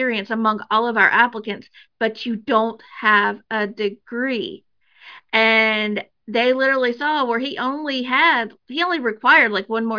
experience among all of our applicants but you don't have a degree and they literally saw where he only had he only required like one more